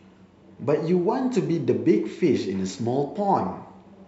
but you want to be the big fish in a small pond